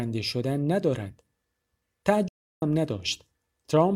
شدن ندارد. تعجبی هم نداشت. ترامپ